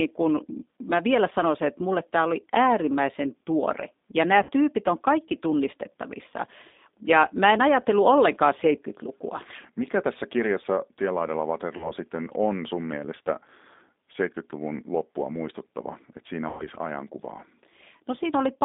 niin kuin, mä vielä sanoisin, että mulle tämä oli äärimmäisen tuore. Ja nämä tyypit on kaikki tunnistettavissa. Ja mä en ajatellut ollenkaan 70-lukua. Mikä tässä kirjassa Tielaidella Waterloo sitten on sun mielestä 70-luvun loppua muistuttava, että siinä olisi ajankuvaa? No siinä oli